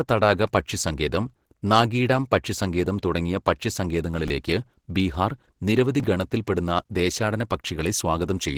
തടാക പക്ഷി സങ്കേതം, നാഗി ഡാം പക്ഷി സങ്കേതം തുടങ്ങിയ പക്ഷിസങ്കേതങ്ങളിലേക്ക് ബീഹാർ നിരവധി ഗണത്തിൽ പെടുന്ന ദേശാടന പക്ഷികളെ സ്വാഗതം